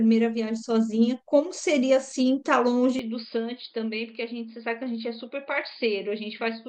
primeira viagem sozinha. Como seria assim estar longe do Santi também, porque a gente você sabe que a gente é super parceiro, a gente faz